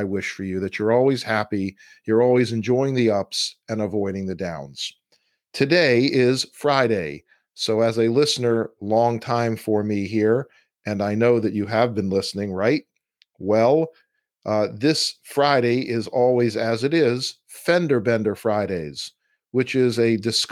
wish for you that you're always happy, you're always enjoying the ups and avoiding the downs. Today is Friday. So, as a listener, long time for me here, and I know that you have been listening, right? Well, uh, this Friday is always as it is Fender Bender Fridays, which is a